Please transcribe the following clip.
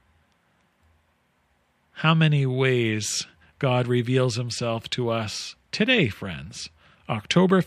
How many ways God reveals Himself to us today, friends, October